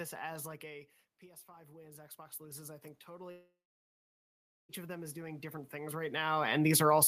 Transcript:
this as like a PS5 wins, Xbox loses, I think totally Each of them is doing different things right now. And these are